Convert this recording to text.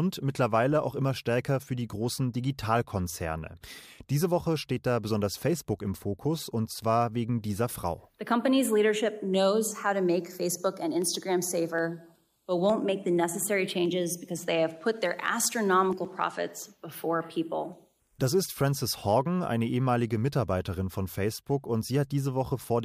und mittlerweile auch immer stärker für die großen Digitalkonzerne. Diese Woche steht da besonders Facebook im Fokus und zwar wegen dieser Frau. The company's leadership knows how to make Facebook and Instagram safer but won't make the necessary changes because they have put their astronomical profits before people. Das ist Frances Horgan, eine ehemalige Mitarbeiterin von Facebook, und sie hat diese Woche vor